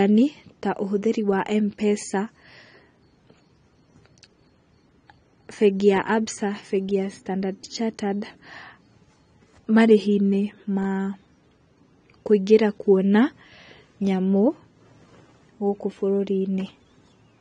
ta ũhũthĩri wa M-Pesa bengi ya Absa, bengi ya Standard Chartered marĩhi-inĩ makwĩngĩra kuona nyamũ gũkũ bũrũri-inĩ.